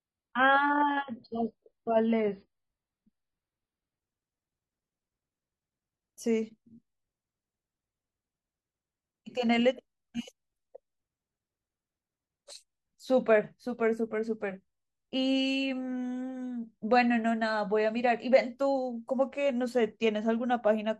ah, ya sé ¿cuál es? Sí. Y tenerle súper, súper, súper, súper. Y mm, bueno, no, nada, voy a mirar. Y ven, tú, como que, no sé, ¿tienes alguna página